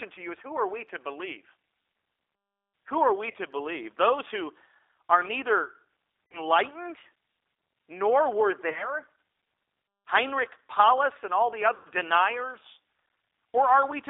to you is, who are we to believe? Who are we to believe? Those who are neither enlightened nor were there? Heinrich Paulus and all the other deniers? Or are we to